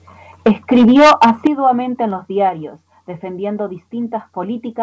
Escribió asiduamente en los diarios, defendiendo distintas políticas